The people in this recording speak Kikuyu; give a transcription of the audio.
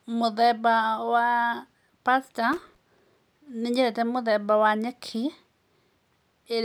Mũthemba wa pasture, nĩ nyendete mũthemba wa nyeki